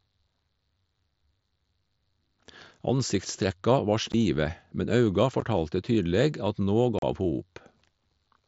Ansiktstrekka var stive, men auga fortalte tydeleg at nå gav ho opp.